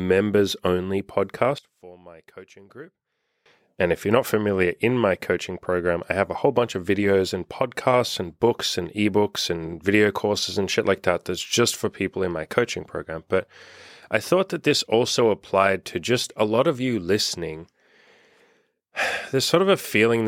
members only podcast for my coaching group. And if you're not familiar, in my coaching program, I have a whole bunch of videos and podcasts and books and ebooks and video courses and shit like that that's just for people in my coaching program. But I thought that this also applied to just a lot of you listening there's sort of a feeling